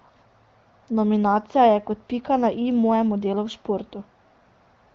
Nominacija je kot pika na i mojemu delu v športu.